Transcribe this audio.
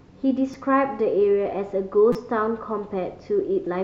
he described the area as a ghost town compared to its